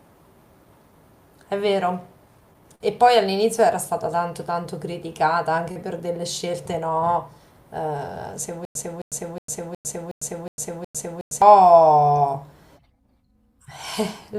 È vero. E poi all'inizio era stata tanto tanto criticata anche per delle scelte, no, eh, se vogliamo però eh,